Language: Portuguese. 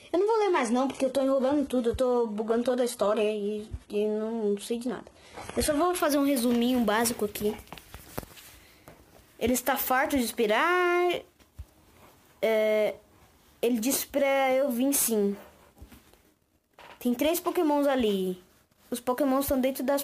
Eu não vou ler mais não, porque eu tô enrolando tudo. Eu tô bugando toda a história e, e não, não sei de nada. Eu só vou fazer um resuminho básico aqui. Ele está farto de esperar. É, ele disse pra eu vir sim. Tem três pokémons ali. Os pokémons estão dentro das